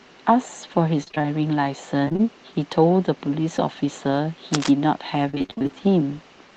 asked for his driving licence he told the police officer he did not have it with him